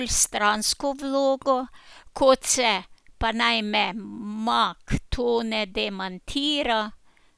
stransko vlogo, kot se, pa naj me mag Tone demantira,